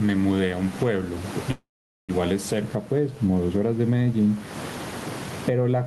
me mudé a un pueblo, igual es cerca pues, como dos horas de Medellín, pero la cosa es